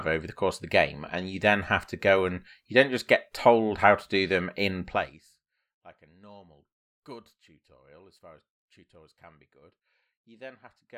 over the course of the game, and you then have to go and you don't just get told how to do them in place like a normal good tutorial, as far as tutorials can be good you then have to